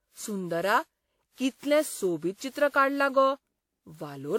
सुंदरा, कितलें सोबीत चित्र काडलां गो! वालोर